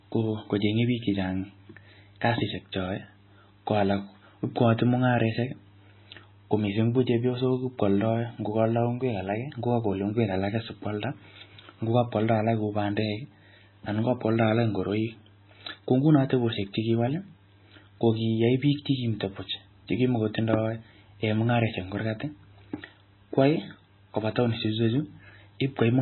kochenge biik chechang kasishek cheyoe koalak ipkoyoote mungareshek komising kuu chepyosok ipkwoldo ngokoldo ngwek alaki ngo ipkwole ngwek alaki sikwalda ipkwoldo alak kou bandeki anan ipkwoldo alak kou ngoroiki kongunon ateposhek chekiwali kokiyai biik chekimito buch chekimokotindo mungaroshek en kurkat ii kwai koba taonishek cheecheni ipkoiyai